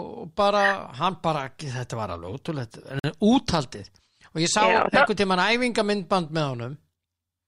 og bara hann bara, þetta var alveg útúrlegt en úthaldið og ég sá já, einhvern tíman æfingamindband með honum